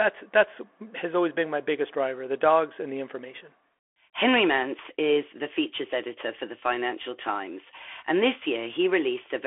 that's that's has always been my biggest driver, the dogs and the information. Henry Mance is the features editor for the Financial Times, and this year he released a